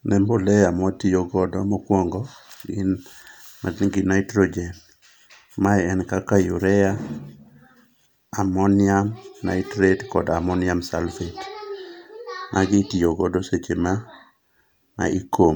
Ne mbolea mwatiyogodo mokwongo gin manigi nitrogen mae en kaka urea, ammonium nitrate kod ammonium sulphate. Magi itiyogodo seche ma ikomo